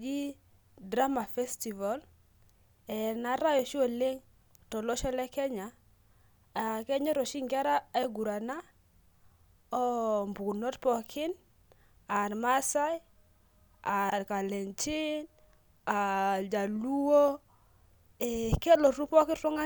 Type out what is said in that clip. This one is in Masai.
drama festival naatai oshi oleng' tolosho le Kenya. Kenyor oshi inkera aigurana, oo mpukunot pookin , aa ilmaasai, aa lkalenjin, aa ljaluo, kelotu ake pookin